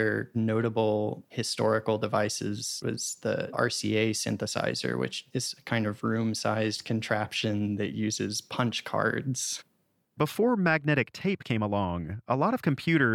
other notable historical devices was the RCA synthesizer, which is a kind of room sized contraption that uses punch cards. Before magnetic tape came along, a lot of computers